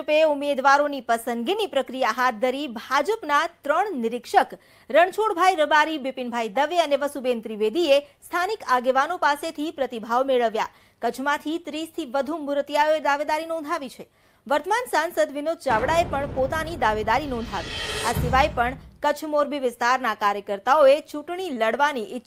ઉમેદવારોની પસંદગીની પ્રક્રિયા હાથ ધરી ભાજપના ત્રણ નિરીક્ષક રણછોડભાઈ રબારી બિપિનભાઈ દવે અને વસુબેન ત્રિવેદીએ સ્થાનિક આગેવાનો પાસેથી પ્રતિભાવ મેળવ્યા કચ્છમાંથી ત્રીસથી વધુ મૂર્તિયાઓએ દાવેદારી નોંધાવી છે વર્તમાન સાંસદ વિનોદ ચાવડાએ પણ પોતાની દાવેદારી નોંધાવી આ સિવાય પણ કચ્છ મોરબી વિસ્તારના કાર્યકર્તાઓએ ચૂંટણી લડવાની